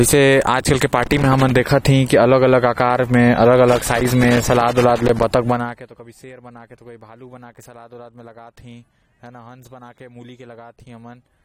आज कल के शादी पार्टी म अलग अलग प्रकार के तरीका म सलाद ल सजा के रखते। जैसे कभी हाथी बना के त कभी शेर बना के त कभी हंस बना के अलग अलग